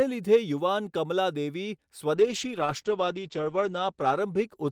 લીધે યુવાન કમલાદેવી સ્વદેશી રાષ્ટ્રવાદી ચળવળના પ્રારંભિક